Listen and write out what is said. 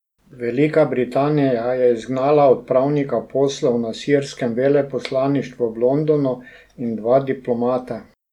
Velika Britanija je izgnala odpravnika poslov na sirskem veleposlaništvu v Londonu in dva diplomata.